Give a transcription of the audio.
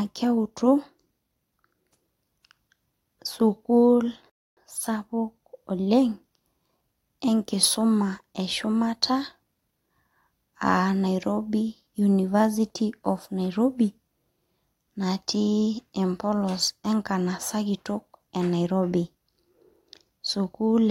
keutu sukuul sapuk oleng, enkisuma eshumata, ah Nairobi University of Nairobi, natii empolos enkanasa kitok e Nairobi. Sukuul